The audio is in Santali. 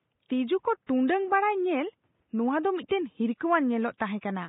ᱛᱤᱡᱩ ᱠᱚ ᱴᱩᱸᱰᱟᱝ ᱵᱟᱲᱟᱭ ᱧᱮᱞ ᱱᱚᱣᱟ ᱫᱚ ᱢᱤᱫᱴᱟᱝ ᱦᱤᱨᱠᱟᱹᱣᱟᱱ ᱧᱮᱞᱟᱜ ᱛᱟᱦᱮᱸ ᱠᱟᱱᱟ ᱾